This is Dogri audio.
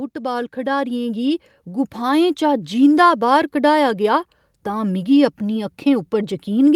फुटबाल खढारियें गी गुफाएं चा जींदा बाह्‌र कढाएआ गेआ तां मिगी अपनी अक्खें उप्पर जकीन